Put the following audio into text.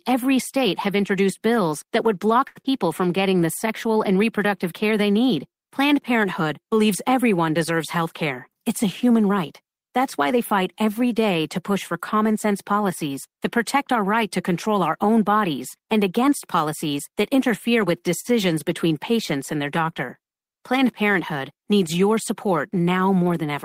every state have introduced bills that would block people from getting the sexual and reproductive care they need. Planned Parenthood believes everyone deserves health care. It's a human right. That's why they fight every day to push for common sense policies that protect our right to control our own bodies and against policies that interfere with decisions between patients and their doctor. Planned Parenthood needs your support now more than